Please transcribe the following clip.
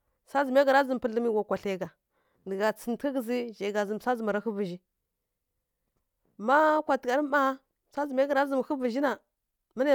sqa zǝmai gha ra zǝmǝ pǝdlǝ wa kwa thlai gha nǝ gha tsǝtsǝghǝtǝgh ghǝzǝ zhai gha zǝmǝ swa zǝma ra ghǝvǝzhi, ma kwa tǝgharǝ ma swa zǝmai gha ra zǝmǝ ghǝvǝzhi na ma nai